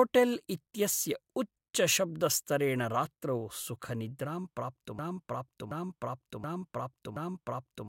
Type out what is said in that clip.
hotel इत्यस्य उच्चशब्दस्तरेण रात्रौ सुखनिद्रां प्राप्तुं